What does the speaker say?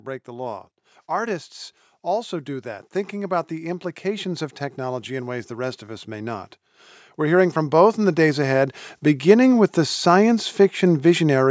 break the law. Artists also do that, thinking about the implications of technology in ways the rest of us may not. We're hearing from both in the days ahead, beginning with the science fiction visionary